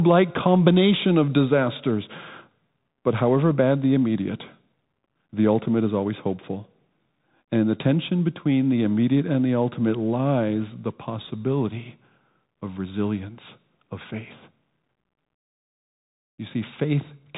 like combination of disasters. But however bad the immediate, the ultimate is always hopeful. And in the tension between the immediate and the ultimate lies the possibility of resilience, of faith. You see, faith